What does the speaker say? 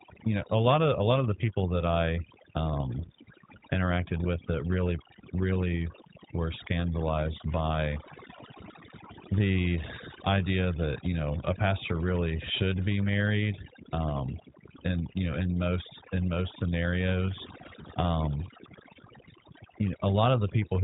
you know, a lot of a lot of the people that I um, interacted with that really really were scandalized by the idea that you know a pastor really should be married um and you know in most in most scenarios um you know a lot of the people who